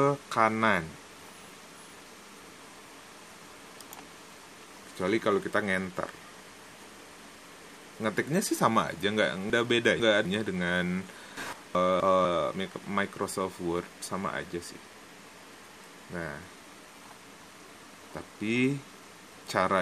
kanan. Kecuali kalau kita ngenter ngetiknya sih sama aja nggak nggak ada bedanya dengan uh, Microsoft Word sama aja sih nah tapi cara